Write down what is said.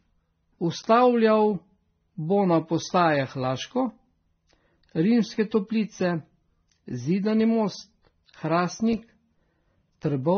Ustavljal bo na postajah Laško, Rimske Toplice, Zidani Most, Hrastnik, Trbovlje,